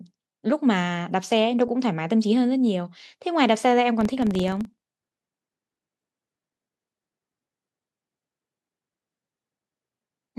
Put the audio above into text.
lúc mà đạp xe ấy, nó cũng thoải mái tâm trí hơn rất nhiều. Thế ngoài đạp xe ra em còn thích làm gì không? Ừ.